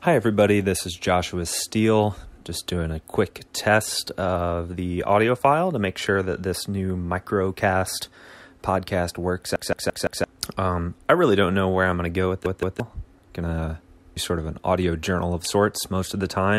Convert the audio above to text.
Hi, everybody. This is Joshua Steele. Just doing a quick test of the audio file to make sure that this new microcast podcast works out. Um, I really don't know where I'm going to go with this all. gonna do sort of an audio journal of sorts most of the time.